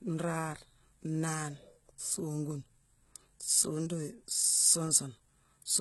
nraare, nnaane, songune, songune dii suun sune,